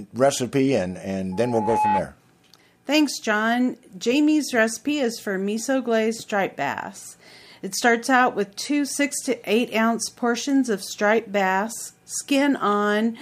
recipe, and, and then we'll go from there? Thanks, John. Jamie's recipe is for miso glazed striped bass. It starts out with two six to eight ounce portions of striped bass, skin on,